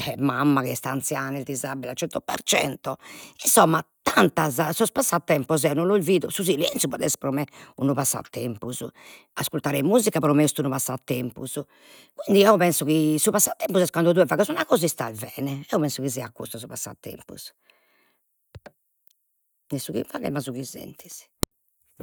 'e mamma ch'est anziana, est disabile al cento per cento, insomma tantas, sos passatempos eo non los vido, su silenziu podet esser pro me unu passatempus, ascurtare musica pro me est unu passatempus, quindi eo penso chi su passatempus est cando tue faghes una cosa e istas bene, eo penso chi siat custu su passatempus no su chi faghes ma su chi sentis